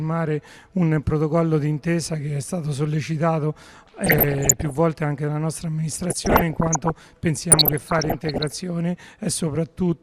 firmare un protocollo d'intesa che è stato sollecitato eh, più volte anche dalla nostra amministrazione in quanto pensiamo che fare integrazione è soprattutto